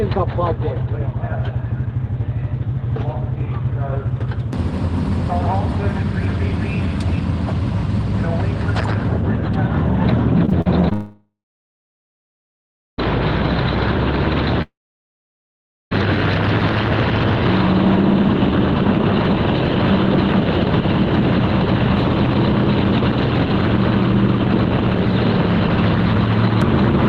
is not plugged in.